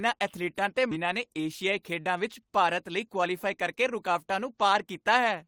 ਅਥਲੀਟਾਂ 'ਤੇ ਜਿਨ੍ਹਾਂ ਨੇ ਏਸ਼ੀਆਈ ਖੇਡਾਂ ਵਿੱਚ ਭਾਰਤ ਲਈ ਕੁਆਲੀਫਾਈ ਕਰਕੇ ਰੁਕਾਵਟਾਂ ਨੂੰ ਪਾਰ ਕੀਤਾ ਹੈ।